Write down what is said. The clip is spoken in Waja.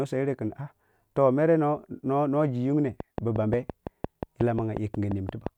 sayiro kin a toh mere noji yungne bu bambe yii lammage yi inga nem tibbag